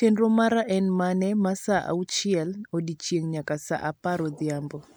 chenro mara en mane maa saa uachiel odiechieng nyaka saa apar odhiambo